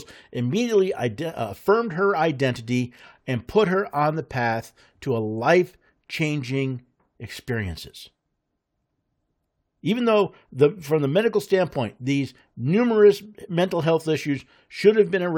immediately uh, affirmed her identity and put her on the path to a life changing experiences. Even though the, from the medical standpoint, these numerous mental health issues should have been a